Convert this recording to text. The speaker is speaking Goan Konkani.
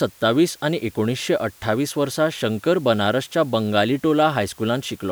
सत्तावीस आनी एकुणीसशें अठ्ठावीस वर्सा शंकर बनारसच्या बंगालीटोला हायस्कुलांत शिकलो.